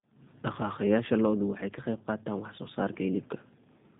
Dhaqaaqayaasha lo'du waxay ka qayb qaataan wax soo saarka hilibka.